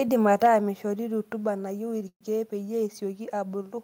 Keidim aata meishoru rutuba nayieu irkiek peyie esiokii abuluu.